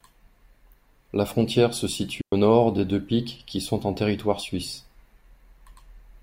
La frontière se situe au nord des deux pics qui sont en territoire suisse.